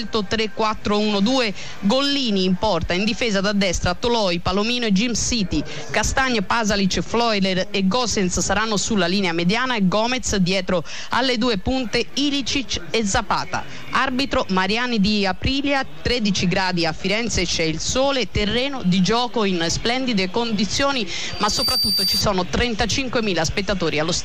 3-4-1-2, Gollini in porta, in difesa da destra Toloi, Palomino e Jim City, Castagne, Pasalic, Floiler e Gosens saranno sulla linea mediana e Gomez dietro alle due punte Ilicic e Zapata. Arbitro Mariani di Aprilia, 13 gradi a Firenze c'è il sole, terreno di gioco in splendide condizioni, ma soprattutto ci sono 35.000 spettatori allo